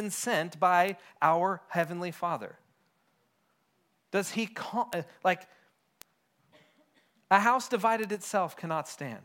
been sent by our Heavenly Father? Does He, cal- like, a house divided itself cannot stand.